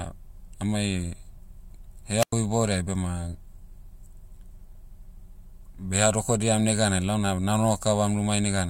amai, heau iboudai bema, be'hadokodiam neganai launa na noho kavam rumai neganai,